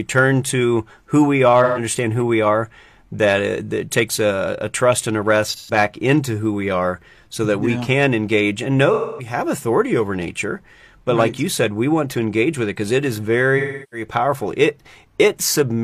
return to who we are understand who we are that it, it takes a, a, trust and a rest back into who we are so that we yeah. can engage and know have authority over nature. But right. like you said, we want to engage with it because it is very, powerful. It it